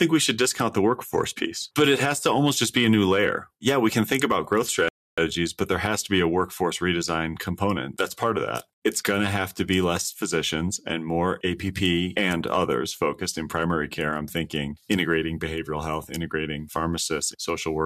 think we should discount the workforce piece, but it has to almost just be a new layer. Yeah, we can think about growth strategies, but there has to be a workforce redesign component. That's part of that it's going to have to be less physicians and more APP and others focused in primary care. I'm thinking integrating behavioral health, integrating pharmacists, social